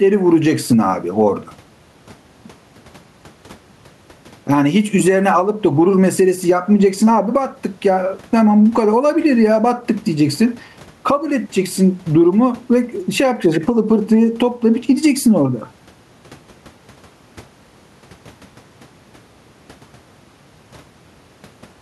vuracaksın abi orada. Yani hiç üzerine alıp da gurur meselesi yapmayacaksın. Abi battık ya. Tamam bu kadar olabilir ya battık diyeceksin. Kabul edeceksin durumu ve şey yapacaksın. Pılı pırtıyı toplayıp gideceksin orada.